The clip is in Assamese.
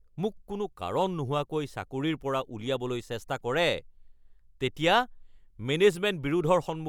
মোক কোনো কাৰণ নোহোৱাকৈ চাকৰিৰ পৰা উলিয়াবলৈ চেষ্টা কৰে তেতিয়া মেনেজমেন্ট বিৰোধৰ